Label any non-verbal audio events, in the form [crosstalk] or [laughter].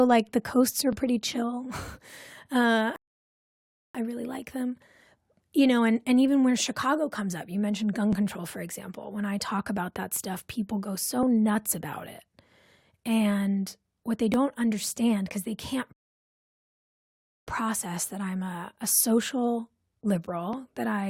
like the coasts are pretty chill. [laughs] uh, I really like them you know, and, and even where Chicago comes up, you mentioned gun control, for example. When I talk about that stuff, people go so nuts about it. And what they don't understand, because they can't process that I'm a, a social liberal, that I